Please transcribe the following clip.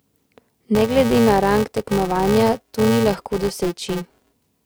Ne glede na rang tekmovanja to ni lahko doseči.